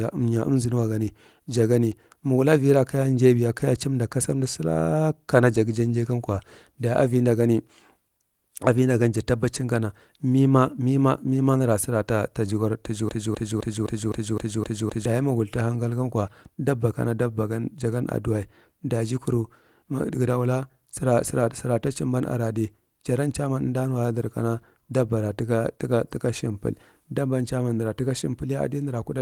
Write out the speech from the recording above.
amnya amzarwaganu jagani magwula ivira kaya njai biya kaya cimda kasarni salaak kana jagi njan gankwa, dayi avindagani, avinda dan ja tabbacin kana mima, mima mima nara sara ta ta jugwar, tajugwar, Dayi magwal ta hankalgan kwa, dabbakana dabbagan jagan aduwa. Daji kuru mug gada wula sara, sara, sara ta cimban aradi. Jaran caman amda nuwaladar kana dabbara taku, taka, taka shinpal. Dabban caman nara taka shimpalye adi, nara kuɗa